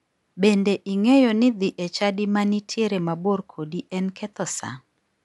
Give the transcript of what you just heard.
Bende ing'eyo ni dhi e chadi ma nitiere mabor kodi en ketho saa?